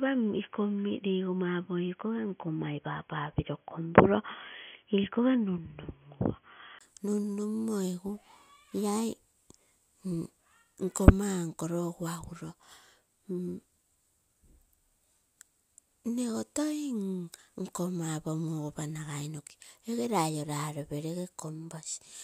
ropa iko rigoma opo igikoge akoi papa piro kompuroo ikoge nun nuguo, nun numo ege laii nkoma uncle egu aguro nego toi mm koma opo mugupa nagai noke